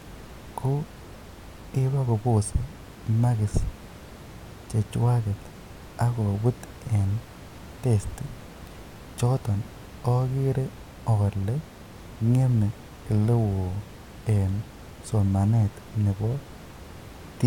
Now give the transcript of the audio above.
ko kebokobose makis chechwaget ak kobut en testi choton ogere ole ng'eme ole oo en somanetab nebo